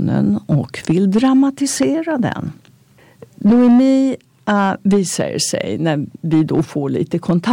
och vill dramatisera den. Noemi uh, visar sig, när vi då får lite kontakt